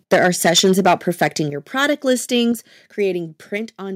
There are sessions about perfecting your product listings, creating print on